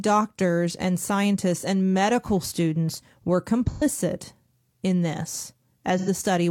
doctors and scientists and medical students were complicit in this as the study